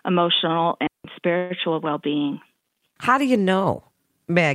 emotional, and spiritual well being. How do you know, Maggie?